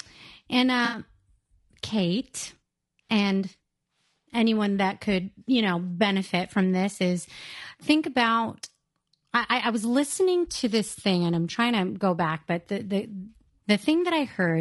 And uh, Kate and anyone that could, you know, benefit from this is think about I, I was listening to this thing and I'm trying to go back, but the, the, the thing that I heard